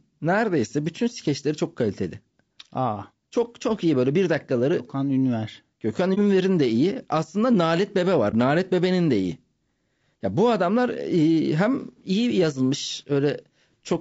neredeyse bütün skeçleri çok kaliteli. Aa. Çok çok iyi böyle bir dakikaları. Gökhan Ünver. Gökhan Ünver'in de iyi. Aslında Nalet Bebe var. Nalet Bebe'nin de iyi. Ya bu adamlar e, hem iyi yazılmış öyle çok